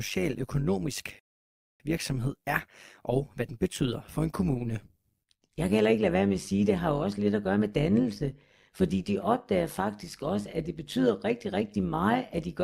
socialøkonomisk virksomhed er, og hvad den betyder for en kommune. Jeg kan heller ikke lade være med at sige, at det har jo også lidt at gøre med dannelse. Fordi de opdager faktisk også, at det betyder rigtig, rigtig meget, at de gør